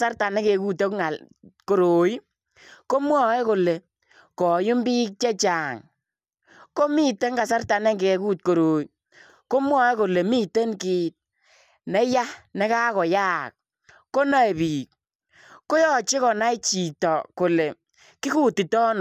kasartaa nekekute koroi komwae kole koyuum biik chechaang komiteen kasarta ne ngekuut koroi komwae kole komii kiit nekaa koyaak konai biik koyachei konai chitoo kole kigutitano